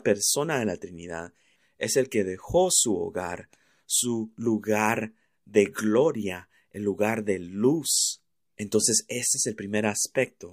persona de la Trinidad, es el que dejó su hogar, su lugar de gloria en lugar de luz. Entonces, ese es el primer aspecto